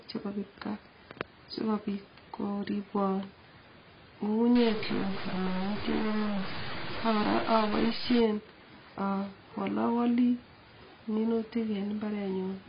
chepo kipgaa asikopit koripwan ngungunyekchu amangetio en ngweny ako kora apoishien awalawali minutik en imbareninyun